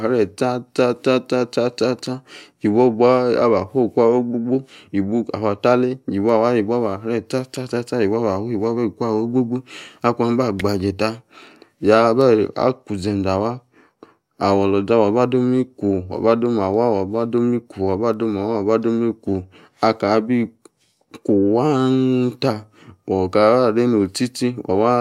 srie chacha aba fu ikuwa ni ogbogbo, afuatale yibu awa abe srie sasasa yibua ba fu. Ikuna ni ogbogbo. Aku agbaje ta wa gu inzeze awa, awo̱ o̱lo̱za waba dom awa wabe dome igu wa ba dom igu. Akabe iku waan ta ota ba rie nochochi wa ba wa